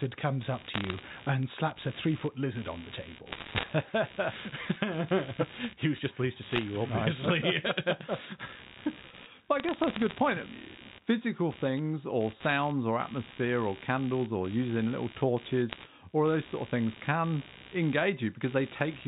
comes up to you and slaps a three foot lizard on the table. he was just pleased to see you, obviously. But I guess that's a good point. I mean, physical things, or sounds, or atmosphere, or candles, or using little torches, or those sort of things can engage you because they take